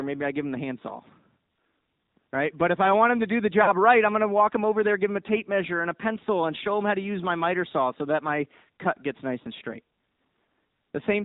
maybe I give him the handsaw. Right? But if I want him to do the job right, I'm going to walk him over there, give him a tape measure and a pencil, and show him how to use my miter saw so that my cut gets nice and straight. The same